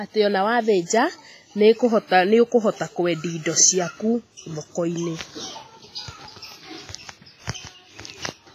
atĩ ona wathĩnja nĩũkũhota kwendia indo ciaku thoko-inĩ.